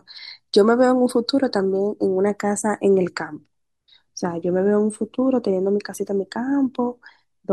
Yo me veo en un futuro también en una casa en el campo. O sea, yo me veo en un futuro teniendo mi casita en mi campo,